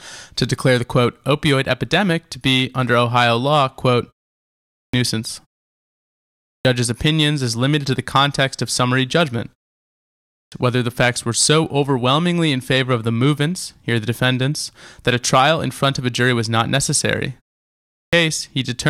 to declare the quote opioid epidemic to be under Ohio law quote nuisance. judge's opinions is limited to the context of summary judgment. whether the facts were so overwhelmingly in favor of the movants, here the defendants, that a trial in front of a jury was not necessary. case, he determined